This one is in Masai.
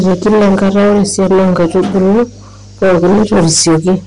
te kila enkata ore esiana oo nkaitubulu pookon neitorisioki.